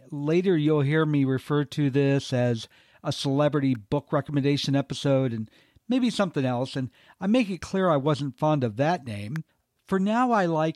later you'll hear me refer to this as a celebrity book recommendation episode and maybe something else, and I make it clear I wasn't fond of that name. For now, I like